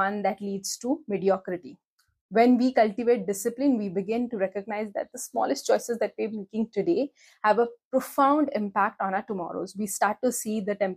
one that leads to mediocrity. When we cultivate discipline, we begin to recognize that the smallest choices that we're making today have a profound impact on our tomorrows. We start to see the